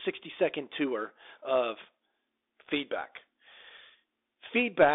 60 second tour of feedback. Feedback